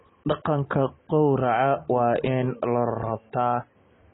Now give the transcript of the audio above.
Dhaqanka gowraca waa in la rabta.